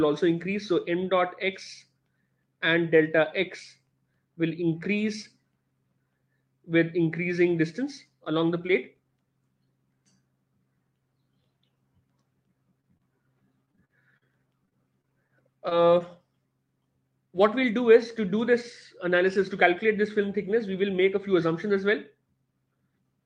will also increase. So m dot x and delta x will increase with increasing distance along the plate. Uh, what we'll do is to do this analysis to calculate this film thickness, we will make a few assumptions as well.